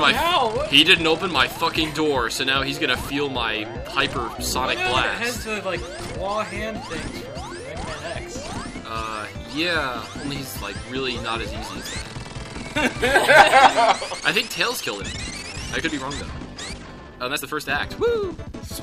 my. Hal. He didn't open my fucking door, so now he's gonna feel my hypersonic yeah, blast. Heads to like claw hand things Uh, yeah. Only he's like really not as easy as that. I think Tails killed him. I could be wrong though. Oh, and that's the first act. Woo!